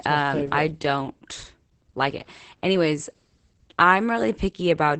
um, I don't like it. Anyways, I'm really picky about